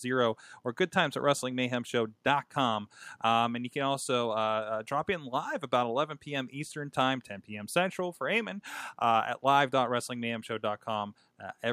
or good times at dot Um, and you can also uh, uh, drop in live about 11 p.m. Eastern Time, 10 p.m. Central for Eamon uh, at live.wrestlingmayhemshow.com uh,